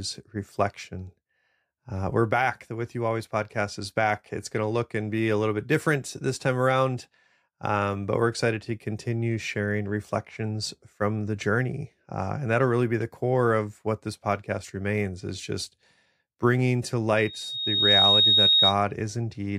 reflection. Uh, we're back. The With You Always podcast is back. It's going to look and be a little bit different this time around, um, but we're excited to continue sharing reflections from the journey. Uh, and that'll really be the core of what this podcast remains is just bringing to light the reality that God is indeed